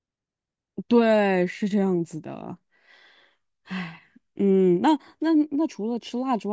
对，是这样子的。唉，嗯，那那那除了吃辣之